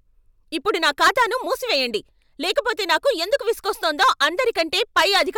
ఇప్పుడు నా ఖాతాను మూసెయ్యండి, లేకపోతే నాకు ఎందుకు విసుగోస్తోందో అందరికంటే పై